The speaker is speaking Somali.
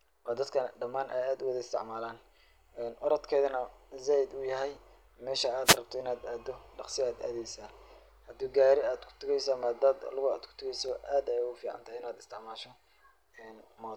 dadka damaan aya aad u isticmaalan orodkeedana zaiid u yahay mesha aad rabto inaad aado daqso ayad adeysa hadii gari aad kutageysa ama hadad lug aad kutageysa aad ayey u fiicantahy inaad isticmaasho ee